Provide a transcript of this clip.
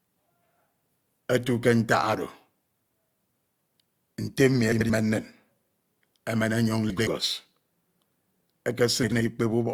Etu ke ntak oro nte mmi edimen nin, emen onyoñ Lagos ekesin edikpep ubok